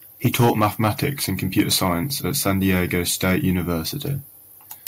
He taught mathematics and computer science at San Diego State University.